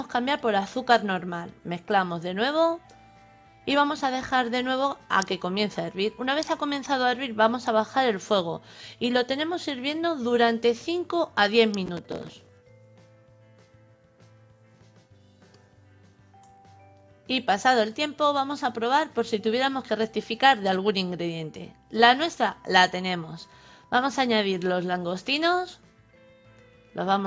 cambiar por azúcar normal. Mezclamos de nuevo y vamos a dejar de nuevo a que comience a hervir. Una vez ha comenzado a hervir, vamos a bajar el fuego y lo tenemos hirviendo durante 5 a 10 minutos. Y pasado el tiempo vamos a probar por si tuviéramos que rectificar de algún ingrediente. La nuestra la tenemos. Vamos a añadir los langostinos. Los vamos